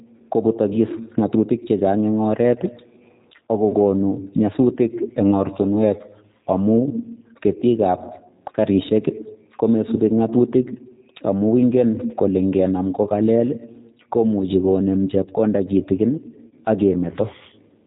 kobutokis ngatutik che chang eng oret ii, ak kokonu nyasutik eng ortinwek amu ketikab garisiek ii, komesubi ngatutik ii amu ingen kole ngenam ko kalel ii, komuchi konem chepkonda kitikin ii, ak kemeto.